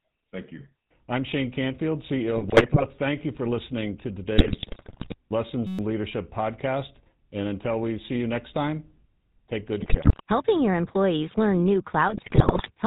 Thank you. I'm Shane Canfield, CEO of WEPA. Thank you for listening to today's Lessons in Leadership podcast. And until we see you next time, take good care. Helping your employees learn new cloud skills